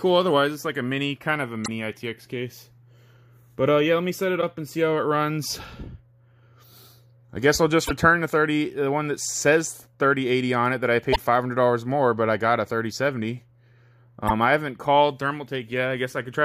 cool otherwise. It's like a mini, kind of a mini ITX case. But uh, yeah, let me set it up and see how it runs. I guess I'll just return the 30, the one that says 3080 on it that I paid $500 more, but I got a 3070. Um, I haven't called Thermaltake yet. I guess I could try